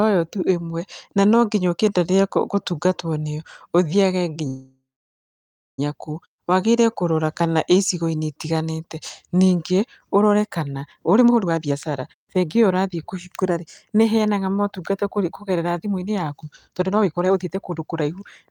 noyo tu ĩmwe na nonginya ũkĩendelee gũtungatwo nĩyo, ũthiyage nginya kuo. Wagĩrĩire kũrora kana ĩ icigo-inĩ ĩtiganĩte, ningĩ ũrore kana ũrĩ mũhũri wa biacara bengi ĩyo ũrathĩĩ kũhingũra rĩ nĩ ĩheyanaga mũtungata kũgerera thimũ-inĩ yaku? Tondũ no wĩkore ũthiĩte kũndũ kũraihu